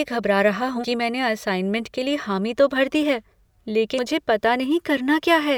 घबरा रहा हूँ, क्योंकि मैंने असाइनमेंट के लिए हामी तो भर दी है, लेकिन मुझे पता नहीं करना क्या है।